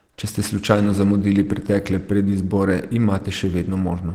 Če ste slučajno zamudili pretekle predizbore imate še vedno možnost.